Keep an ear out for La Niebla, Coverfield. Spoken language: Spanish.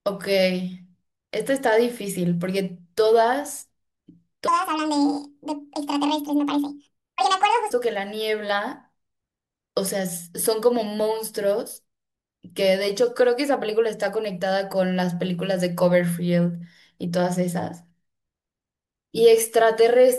ok. Esta está difícil porque todas, todas hablan de, de extraterrestres, me parece. Porque me acuerdo justo que la niebla o sea, s- son como monstruos que de hecho creo que esa película está conectada con las películas de Coverfield y todas esas. Y extraterrestre,